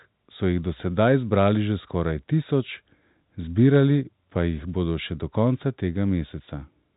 so jih do sedaj zbrali že skoraj tisoč, zbirali pa jih bodo še do konca tega meseca.